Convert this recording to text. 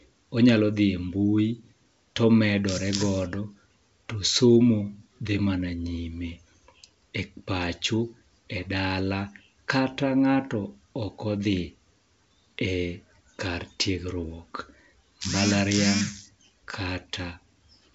onyalo dhie mbui to omedore godo to somo dhii mananyime e pacho, e dala kata ng'ato ok odhii e kar tiegruok mblarianya kata